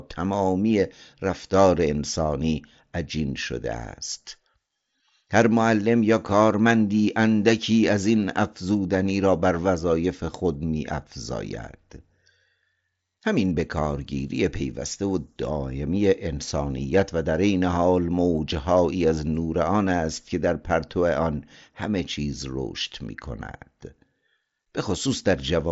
تمامی رفتار انسانی عجین شده است هر معلم یا کارمندی اندکی از این افزودنی را بر وظایف خود می افزاید همین بکارگیری پیوسته و دائمی انسانیت و در این حال موجهایی از نور آن است که در پرتو آن همه چیز رشد می کند به خصوص در جوامع